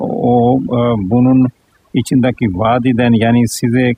o e, bunun içindeki vadiden yani size